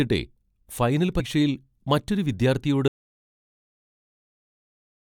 final പരീക്ഷയിൽ മറ്റൊരു വിദ്യാർത്ഥിയോട്